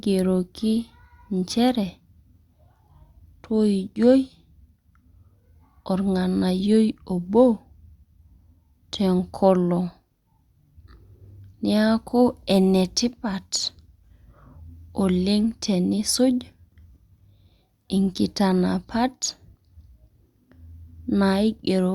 nigeroki injere, toijoi orng'anayioi obo, tenkolong. Niaku enetipat oleng tenisuj, inkitanapat naigeroki